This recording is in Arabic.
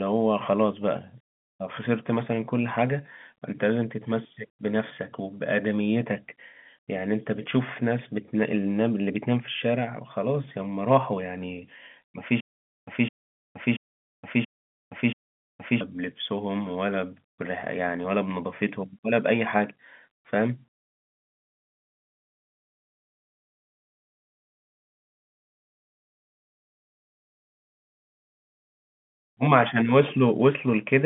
هو خلاص بقى لو خسرت مثلا كل حاجة انت لازم تتمسك بنفسك وبآدميتك يعني انت بتشوف ناس بتنا... النام- اللي بتنام في الشارع خلاص هم راحوا يعني مفيش بلبسهم ولا بريح... يعني ولا بنظافتهم ولا بأي حاجة فاهم هم عشان وصلوا وصلوا لكده